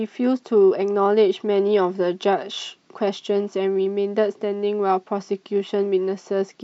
refused to acknowledge many of the judge's questions and remained standing while prosecution witnesses